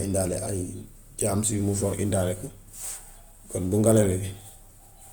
undaale ay jaams yu mu for undaale ko. Kon bu ngalawee,